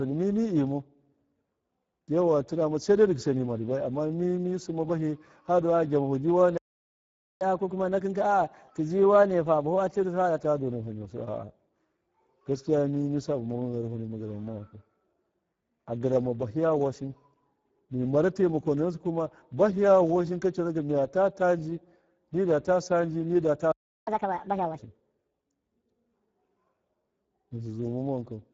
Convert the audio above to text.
wiham mi mi i mau yauwa tɨrama sai dai dɨ gɨsa nima dɨ bai ama mi- mi sinma bahi haduwa ai gyamahu ji wane ko nakinka a tɨji wane fa bahu atɨrusɨ hada ta dona wiham niwasu a'a gaskiya mi misabamau gharaho nima gɨrama wankau a gɨrama bahɨya vuwashin mi mara taimako na ghɨnsɨ bahɨya vuwashinka conakɨn miya ta taa nji mida ta sa nji mida ta za kabɨ bahiya vuwashin ghɨnsɨ zumama wankau